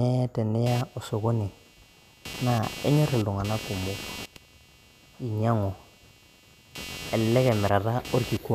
tiniya osokoni naa enyorr ltunganak kumok, inyang'u elelek emirata orkikua,